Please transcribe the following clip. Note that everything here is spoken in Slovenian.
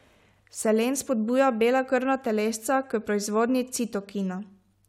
Selen spodbuja bela krvna telesca k proizvodnji citokina.